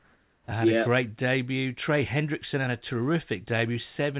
had yeah. a great debut. Trey Hendrickson had a terrific debut, seven